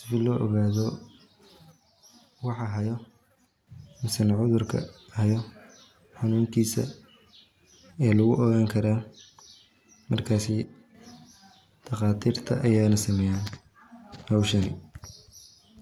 loo ogaado waxa haayo iyo xanuunkiisa daqatirta ayaana saneeyana howshani.